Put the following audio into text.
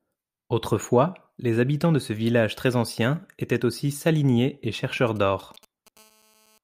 Autrefois les habitants de ce village très ancien étaient aussi saliniers et chercheurs d'or.